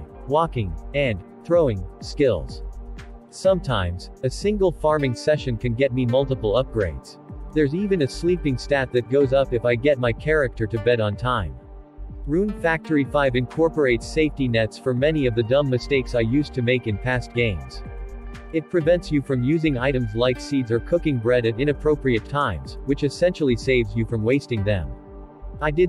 walking and throwing skills. Sometimes, a single farming session can get me multiple upgrades. There's even a sleeping stat that goes up if I get my character to bed on time. Rune Factory 5 incorporates safety nets for many of the dumb mistakes I used to make in past games. It prevents you from using items like seeds or cooking bread at inappropriate times, which essentially saves you from wasting them. I did